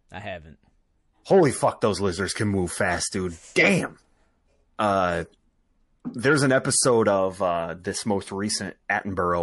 I haven't. Holy fuck, those lizards can move fast, dude. Damn. Uh, there's an episode of uh, this most recent Attenborough